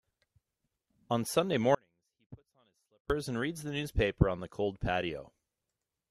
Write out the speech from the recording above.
On Sunday mornings, slippers and reads the newspaper on the cold patio.